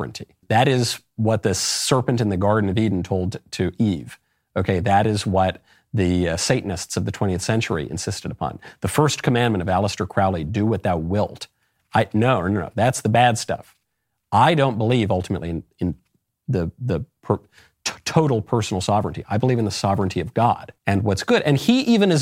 sovereignty. That is what the serpent in the Garden of Eden told to Eve. Okay, that is what the uh, Satanists of the 20th century insisted upon. The first commandment of Aleister Crowley do what thou wilt. I, no, no, no, that's the bad stuff. I don't believe ultimately in, in the, the, per, total personal sovereignty. I believe in the sovereignty of God and what's good. And he even is